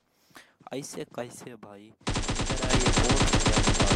वाह ऐसे कैसे भाई मेरा ये बोट भाग